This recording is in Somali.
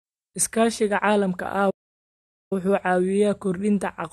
Iskaashiga caalamiga ah wuxuu caawiyaa kordhinta